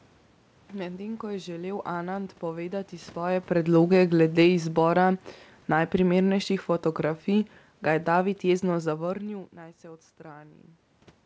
Medtem ko je želel Anand povedati svoje predloge glede izbora najprimernejših fotografij, ga je David jezno zavrnil, naj se odstrani.